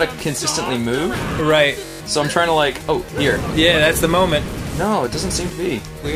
consistently move. Right. So I'm trying to like, oh, here. Yeah, that's the moment. No, it doesn't seem to be.